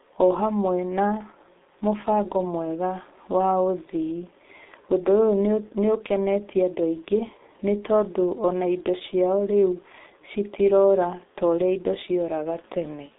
o hamwe na mũbango mwega wa ũthii, ũndũ ũyũ nĩ ũkenetie andũ aingĩ nĩ tondũ ona indo ciao rĩu citirora.